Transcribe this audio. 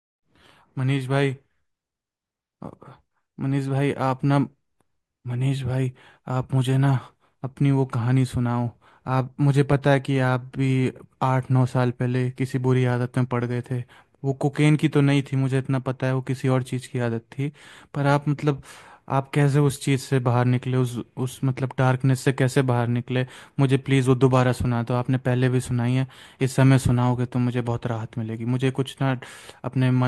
मनीष भाई अ, मनीष भाई आप ना मनीष भाई आप मुझे ना अपनी वो कहानी सुनाओ आप मुझे पता है कि आप भी आठ नौ साल पहले किसी बुरी आदत में पड़ गए थे वो कोकेन की तो नहीं थी मुझे इतना पता है वो किसी और चीज़ की आदत थी पर आप मतलब आप कैसे उस चीज़ से बाहर निकले उस उस मतलब डार्कनेस से कैसे बाहर निकले मुझे प्लीज़ वो दोबारा सुना दो आपने पहले भी सुनाई है इस समय सुनाओगे तो मुझे बहुत राहत मिलेगी मुझे कुछ ना अपने मन